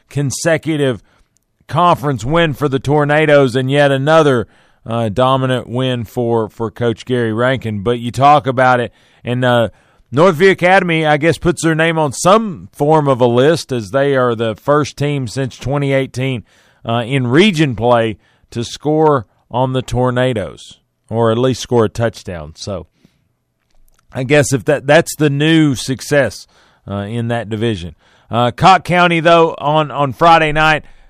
consecutive conference win for the Tornadoes and yet another uh, dominant win for for Coach Gary Rankin. But you talk about it, and uh, Northview Academy, I guess, puts their name on some form of a list as they are the first team since 2018 uh, in region play to score on the Tornadoes, or at least score a touchdown. So I guess if that that's the new success uh, in that division. Uh, Cocke County though on on Friday night